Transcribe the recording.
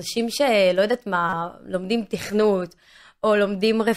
אנשים שלא יודעת מה, לומדים תכנות, או לומדים